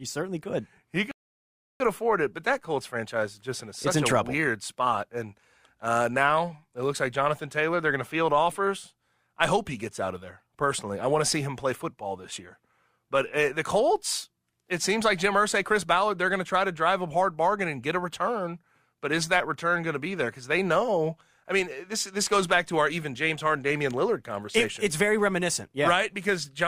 he certainly could he could afford it but that colts franchise is just in a, such in a trouble. weird spot and uh, now it looks like jonathan taylor they're going to field offers i hope he gets out of there personally i want to see him play football this year but uh, the colts it seems like jim irsay chris ballard they're going to try to drive a hard bargain and get a return but is that return going to be there because they know I mean, this this goes back to our even James Harden, Damian Lillard conversation. It, it's very reminiscent, yeah. Right, because